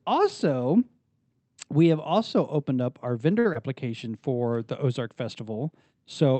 also, we have also opened up our vendor application for the Ozark Festival. So,